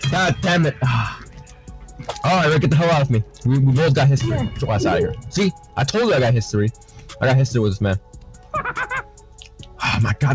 God damn it. Ah. All right, get the hell out of me. We, we both got history. Get oh, your ass out of here. See? I told you I got history. I got history with this man. Oh my god,